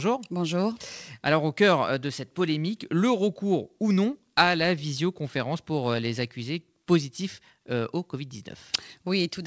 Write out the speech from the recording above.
bonjour. Bonjour. Alors au cœur de cette polémique, le recours ou non à la visioconférence pour les accusés positifs euh, au Covid-19. Oui, et tout